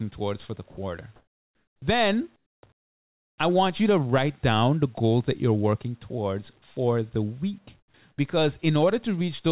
towards for the quarter. Then I want you to write down the goals that you're working towards for the week. Because in order to reach